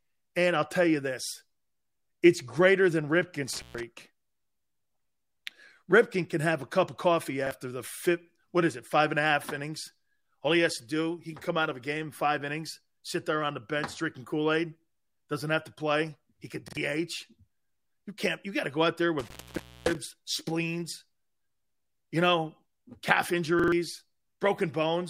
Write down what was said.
And I'll tell you this it's greater than Ripken's streak. Ripken can have a cup of coffee after the fifth, what is it, five and a half innings. All he has to do, he can come out of a game five innings, sit there on the bench drinking Kool Aid, doesn't have to play, he could DH. You can't, you got to go out there with ribs, spleens, you know, calf injuries, broken bones.